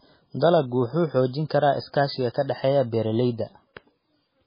Dalaggu wuxuu xoojin karaa iskaashiga ka dhexeeya beeralayda.